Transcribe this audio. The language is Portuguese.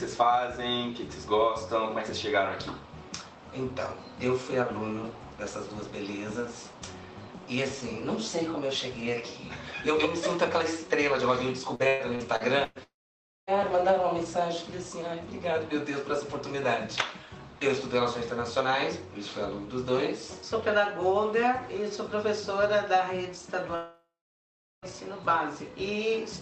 vocês fazem, o que, que vocês gostam, como é que vocês chegaram aqui? Então, eu fui aluno dessas duas belezas e assim, não sei como eu cheguei aqui. Eu, eu me sinto aquela estrela de Hollywood descoberta no Instagram. pegaram, mandaram uma mensagem, falei assim, ai, obrigado, meu Deus, por essa oportunidade. Eu estudo Relações Internacionais, por isso fui aluno dos dois. Sou pedagoga e sou professora da Rede Estadual Ensino Básico. E